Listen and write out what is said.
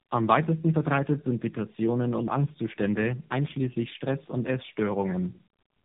Am weitesten verbreitet sind Depressionen und Angstzustände einschließlich Stress und Essstörungen.